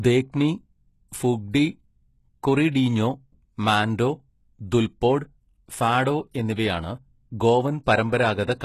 ദേഖ്നി, ഫുഗ്ഡി, കൊറിഡീഞ്ഞോ, മാൻഡോ, ദുൽപോഡ്, ഫാഡോ എന്നിവയാണ് ഗോവൻ പരമ്പരാഗത